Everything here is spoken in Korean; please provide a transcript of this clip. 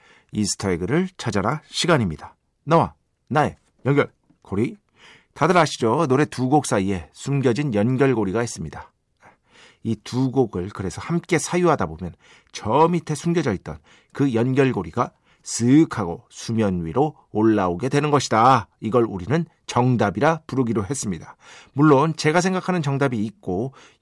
이스터의 글을 찾아라 시간입니다. 나와 나의 연결고리. 다들 아시죠? 노래 두 곡 사이에 숨겨진 연결고리가 있습니다. 이 두 곡을 그래서 함께 사유하다 보면 저 밑에 숨겨져 있던 그 연결고리가 쓱 하고 수면 위로 올라오게 되는 것이다. 이걸 우리는 정답이라 부르기로 했습니다. 물론 제가 생각하는 정답이 있고